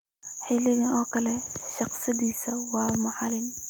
Xaaladdan oo kale, shakhsiyaadkaas waa macalimiin.